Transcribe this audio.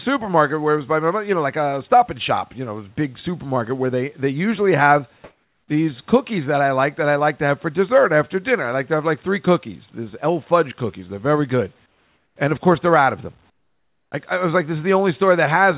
supermarket where it was by my mother, you know, like a stop and shop, you know, big supermarket where they, they usually have these cookies that I like that I like to have for dessert after dinner. I like to have like three cookies, these L fudge cookies. They're very good. And of course, they're out of them. I, I was like, this is the only store that has